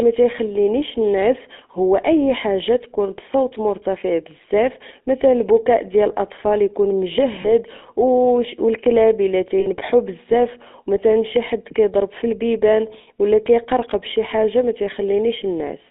مكيخلينيش نعس هو اي حاجة تكون بصوت مرتفع بزاف مثلا البكاء ديال الاطفال اكون مجهد او الكلاب الى تينبحو بزاف مثلا شي حد كيضرف فالبيبان اولى تيقرقب شي حاجة متيخلينيش نعس